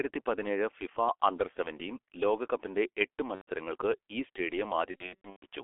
പതിനേഴ് FIFA under seventeen ലോകകപ്പിന്റെ എട്ട് മത്സരങ്ങൾക്ക് ഈ സ്റ്റേഡിയം ആതിഥേയത്വം വഹിച്ചു.